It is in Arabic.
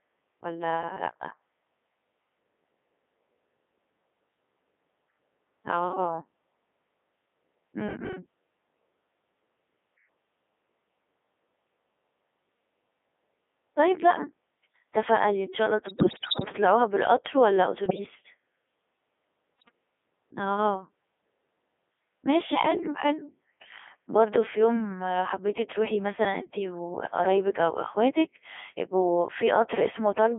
ولا لا اه امم طيب لا تفائلي ان شاء الله تتبسطوا وتطلعوها بالقطر ولا اتوبيس اه ماشي حلو حلو برضو في يوم لو حبيتي تروحي مثلا انتي وقرايبك او اخواتك يبقوا في قطر اسمه تالجو